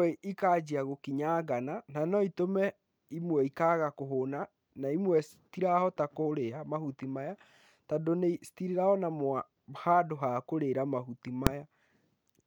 ikanjia gũkinyangana na no itũme imwe ikaga kũhũna na imwe citirahota kũrĩa mahuti maya tondũ citirona handũ ha kũrĩra mahuti maya.